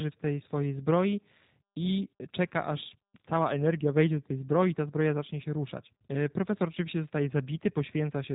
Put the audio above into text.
w tej swojej zbroi i czeka aż cała energia wejdzie do tej zbroi i ta zbroja zacznie się ruszać. E, profesor oczywiście zostaje zabity, poświęca